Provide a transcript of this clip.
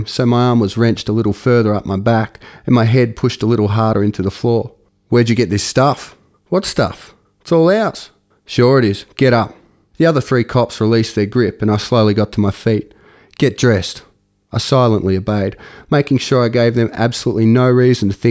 so my arm was wrenched a little further up my back and my head pushed a little harder into the floor. Where'd you get this stuff? What stuff? It's all ours. Sure it is. Get up. The other three cops released their grip and I slowly got to my feet. Get dressed. I silently obeyed, making sure I gave them absolutely no reason to think